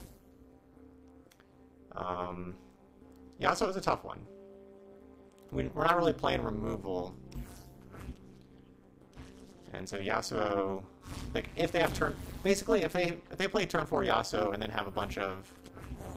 Um, Yasuo is a tough one. We, we're not really playing removal. And so Yasuo, like if they have turn, basically if they if they play turn four Yasuo and then have a bunch of